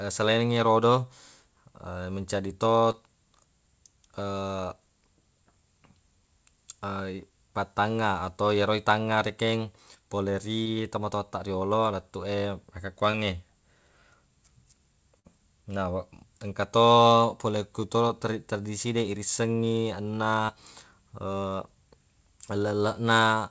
selaing erodo mencadi to pattangnga atau yero itangnga rekeng pole ri tomatowattaq riyolo lettuq e makkukuangnge. Na wa- engka to pole ku toro tradi- tradiside irissengngi anunna elleq-elleqna